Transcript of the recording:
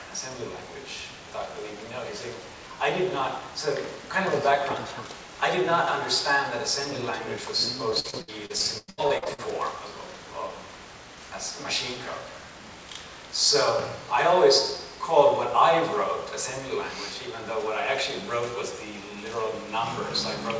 assembly language, I did not, so kind of a background. I did not understand that assembly language was supposed to be the symbolic form of, of, of machine code. So I always called what I wrote assembly language, even though what I actually wrote was the literal numbers. I wrote